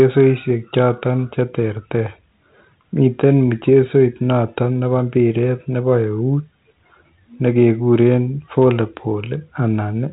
mchezoisiek chotoon che terter miten mchezoit nitoon nebo mpireet nebo eut neke kureen [valleyball] ii anan ii